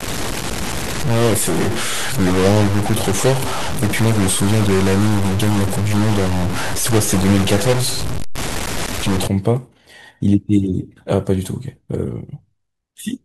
Ouais, ouais, c'est, il est vraiment beaucoup trop fort. Et puis moi, je me souviens de l'année où il gagne la Coupe du Monde en, c'est quoi, c'était deux mille quatorze je me trompe pas. Il était, ah, pas du tout, ok. Euh, Si,